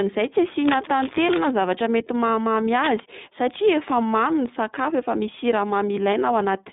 tsy asiana tantely na zavatra mety maha mamy azy satria efa mamy ny sakafo efa misy siramamy ilaina ao